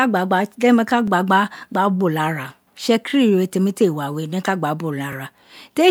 gba, demi ka gba gbi bula ra, itsekiri temi te wa use demi ka gba gba bulara teri